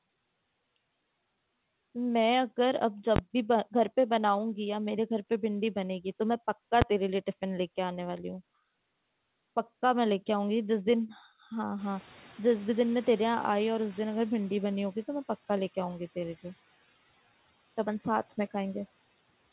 मैं अगर अब जब भी ब- घर पे बनाऊंगी या मेरे घर पे भिंडी बनेगी तो मैं पक्का तेरे लिए टिफिन लेके आने वाली हूँ पक्का मैं लेके आऊंगी जिस दिन हाँ हाँ जिस भी दिन मैं तेरे यहाँ आई और उस दिन अगर भिंडी बनी होगी तो मैं पक्का लेके आऊंगी तेरे लिए तो अपन साथ में खाएंगे